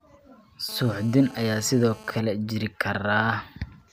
Suuxdin ayaa sidoo kale jiri kara.